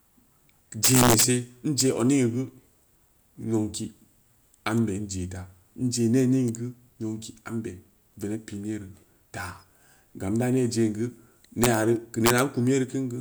zenbese, n ze odningneu gu, nyonki ambe n ze taa, n zzee nee mingneu gen nyanki ambe veneb pi’n yoo aaa, gam n da na zangu, neareu, gan neena n kum yeren kingu